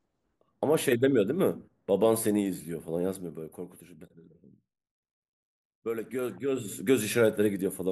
Ama şey demiyor değil mi? Baban seni izliyor falan yazmıyor böyle korkutucu. bir- Böyle göz göz göz işaretleri gidiyor falan